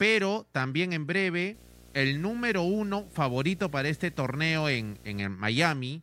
pero también en breve el número uno favorito para este torneo en, el Miami,